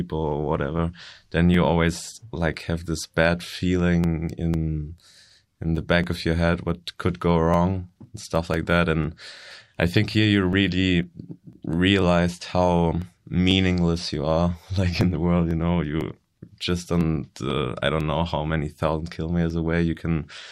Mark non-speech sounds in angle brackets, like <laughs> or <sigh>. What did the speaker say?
people or whatever then you always like have this bad feeling in in the back of your head what could go wrong and stuff like that and i think here you really realized how meaningless you are <laughs> like in the world you know you just on the, I don't know how many thousand kilometers away. You can